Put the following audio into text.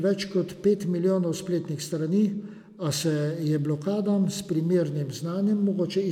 več kot pet milijonov spletnih strani, a se je blokadam s primernim znanjem mogoče